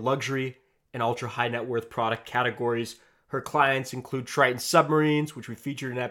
luxury and ultra high net worth product categories. Her clients include Triton Submarines, which we featured in